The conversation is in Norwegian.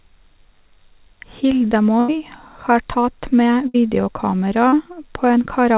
Hilde Moi har tatt med videokamera på en